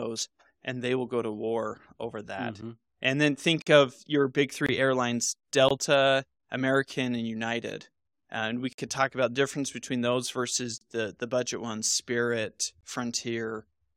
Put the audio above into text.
those and they will go to war over that. Mm-hmm. And then think of your big three airlines Delta, American, and United. And we could talk about difference between those versus the, the budget ones, Spirit, Frontier,